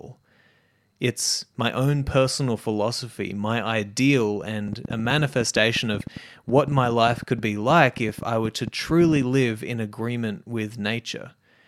It's my own personal philosophy, my ideal, and a manifestation of what my life could be like if I were to truly live in agreement with nature.